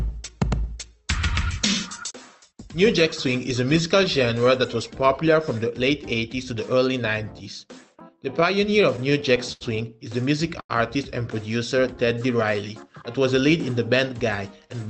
New Jack Swing is a musical genre that was popular from the late 80s to the early 90s. The pioneer of New Jack Swing is the music artist and producer Teddy Riley, that was a lead in the band Guy and